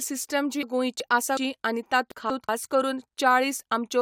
system जी आसा गोंयची आनी तातूंत खास करून चाळीस आमच्यो